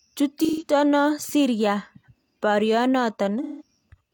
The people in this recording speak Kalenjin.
chutitono Syria baryonoton?